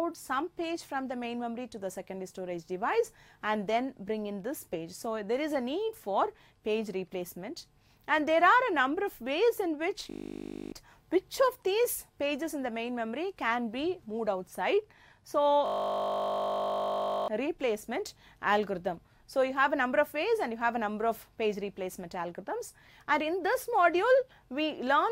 out some page from the main memory to the secondary storage device and then bring in this page. So, there is a need for page replacement and there are a number of ways in which which of these pages in the main memory can be moved outside. So, replacement algorithm. So, you have a number of ways and you have a number of page replacement algorithms and in this module we learnt